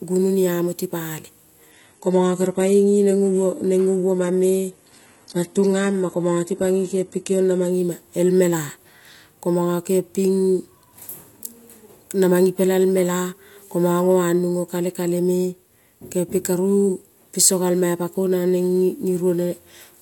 gunoni amo tipale. Ko manga kere pae ngeneng ngovo, neng ngovo mang me mang tunga ma ko mangati pangong kiempi kiong namang ima el mela-a. Ko anongo kale kale me keompi karu piso gal ma pako naneng ngi ngi rone